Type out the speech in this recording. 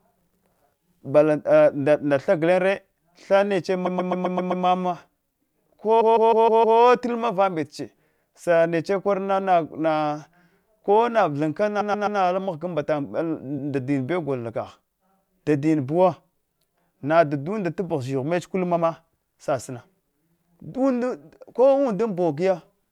balan nda tha gulenne, tha neche mama kota lmma vambet che sanache koralna nana kona thanka na alan mghatan mbatan dadinbewo gol nda kagh, dadinbuwa na dadunda tapgha zhigh mech kuluma ma sasina ko undunda bog-ya